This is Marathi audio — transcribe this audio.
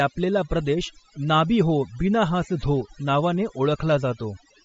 व्यापलेला प्रदेश नाबीहो बिनाहासझो नावाने ओळखला जातो.